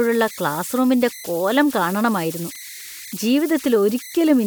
ക്ലാസ്‌റൂമിൻ്റെ കോലം കാണണമായിരുന്നു; ജീവിതത്തിലൊരിക്കലും